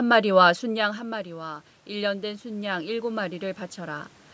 마리와 순양 한 마리와 1년 된 순양 일곱 마리를 바쳐라.